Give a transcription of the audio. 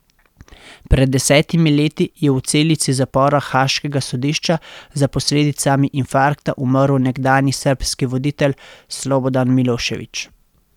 Pred desetimi leti je v celici zapora haaškega sodišča za posledicami infarkta umrl nekdanji srbski voditelj Slobodan Milošević.